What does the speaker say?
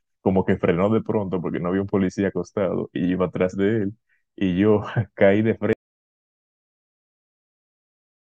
como que frenó de pronto porque no había un policía acostado y iba atrás de él y yo caí de frente